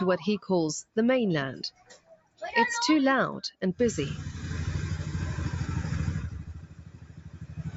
what he calls the mainland. It's too loud and busy.